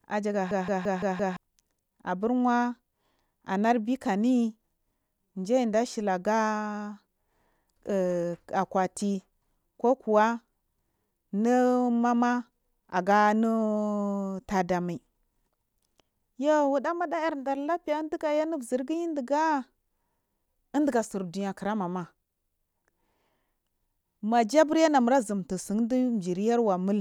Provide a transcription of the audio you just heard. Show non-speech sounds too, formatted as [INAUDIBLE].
Aja ga har aburwa anarkushimu jada shili aga inn [HESITATION] a kwati kokwa nii mema aga nuu tadamai yuu wdamada ar ɗar leɓfe indigayini zirgi diga indigo tsi eliniyekra mama maja burya manura zumtu tsirchijir yarwa null